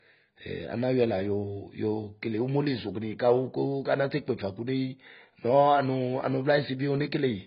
anayɔɛ la yoo yokele umoliʒʋni kawu kanase kpefa kuneyi. Nɔɔ ɛnu anuvlaɣisi be one keleyi.